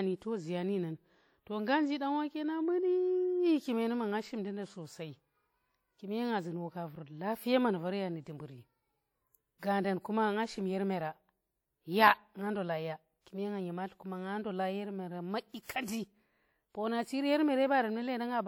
ni to zuyani nan. to nga nji ɗanwake nang muni kume numa nga shim ndi sossai kume nga zun waka vur lafiye man var ya ndi dumburi gadan kuma nga shim yar mera ya kume nga nyimatli kuma nga ndola yar mere maƙi kandi pona chi yar mere ɓarem ndi lendanga